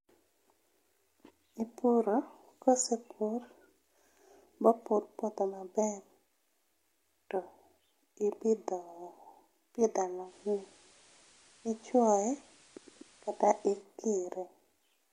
Ipuro, kosepur ma opo puodho maber to ipidho, ipidho alot ni, ichuoye kata ikire